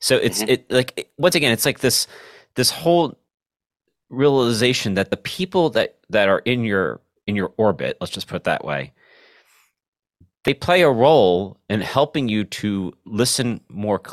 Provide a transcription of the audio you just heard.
So it's mm-hmm. it like it, once again, it's like this this whole realization that the people that that are in your in your orbit, let's just put it that way, they play a role in helping you to listen more